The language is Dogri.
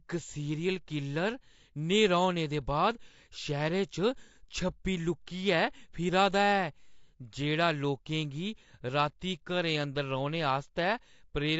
इक सीरियल किल्लर न्हेरा होने दे बाद शैह्‌रै च छप्पी-लुक्कियै फिरा दा ऐ जेह्ड़ा लोकें गी राती घरें अंदर रौह्‌ने आस्तै प्रेरत